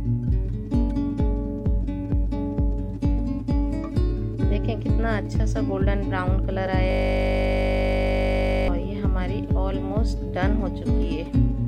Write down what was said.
सा golden brown colour आया और ये हमारी ऑलमोस्ट डन हो चुकी है